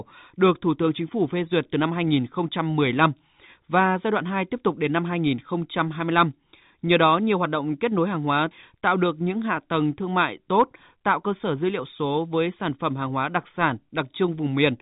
được Thủ tướng Chính phủ phê duyệt từ năm 2015 và giai đoạn 2 tiếp tục đến năm 2025. Nhờ đó, nhiều hoạt động kết nối hàng hóa tạo được những hạ tầng thương mại tốt, tạo cơ sở dữ liệu số với sản phẩm hàng hóa đặc sản, đặc trưng vùng miền.